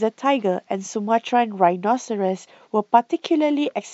the tiger and Sumatran rhinoceros were particularly